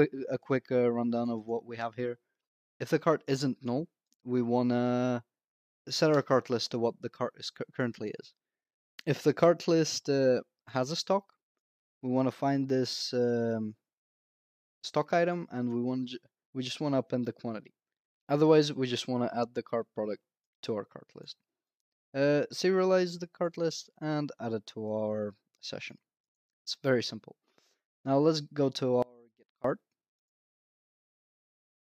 a quick uh, rundown of what we have here. If the cart isn't null, we want to set our cart list to what the cart is currently is. If the cart list uh, has a stock, we want to find this um, stock item, and we want we just want to append the quantity. Otherwise, we just want to add the cart product to our cart list. Uh, serialize the cart list and add it to our session. It's very simple. Now let's go to cart.